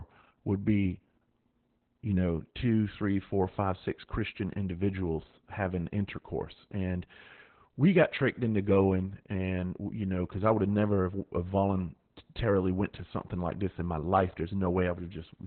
would be, you know, two, three, four, five, six Christian individuals having intercourse, and we got tricked into going, and you know, because I would have never have voluntarily went to something like this in my life. There's no way I would have just